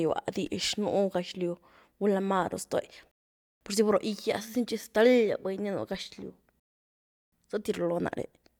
gaiywa dix nú gëxlyw, gulá máru ztoy, pu zy brógyaz ni txi ztáliaz buny ni nú gëxlyw zëty rluló náre.